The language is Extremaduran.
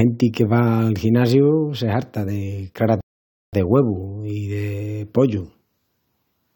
genti que vá al ginasiu se harta de craras de güevu i de pollu.